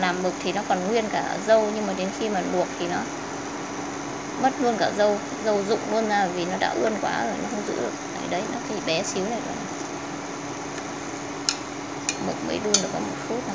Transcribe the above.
làm mực thì nó còn nguyên cả dâu nhưng mà đến khi mà luộc thì nó mất luôn cả dâu dâu rụng luôn ra vì nó đã ươn quá rồi nó không giữ được đấy, đấy nó chỉ bé xíu này rồi mực mới đun được có một phút rồi